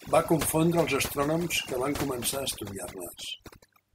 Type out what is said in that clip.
va confondre els astrònoms que van començar a estudiar-les.